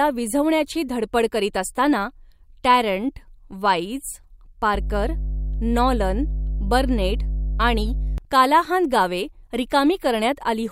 विझवण्याची धडपड करीत असताना Tarrant, Wise, Parker, Nolan, Burnett आणि कालाहान गावे रिकामी करण्यात आली